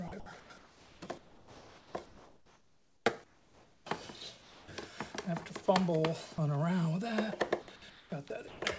fumble on around with that. Got that in there.